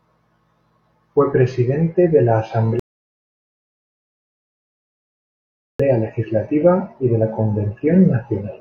Fue presidente de la Asamblea legislativa y de la Convención nacional.